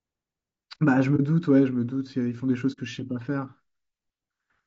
Bah, je me doute, ouais, je me doute. Ils font des choses que je sais pas faire.